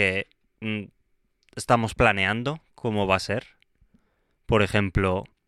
que mm, estamos planeando cómo va a ser. Por ejemplo,